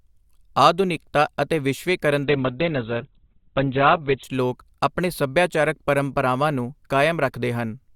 ਆਧੁਨਿਕਤਾ ਅਤੇ ਵਿਸ਼ਵੀਕਰਨ ਦੇ ਮੱਦੇ ਨਜ਼ਰ ਪੰਜਾਬ ਵਿੱਚ ਲੋਕ ਆਪਣੇ ਸਭਿਆਚਾਰਕ ਪਰੰਪਰਾਵਾਂ ਨੂੰ ਕਾਇਮ ਰੱਖਦੇ ਹਨ